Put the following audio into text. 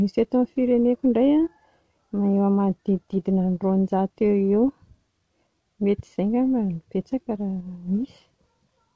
misy eto amin'ny fireneko indray a eo amin'ny manodidididina ny roanjato eo, mety izay angamba no betsaka raha misy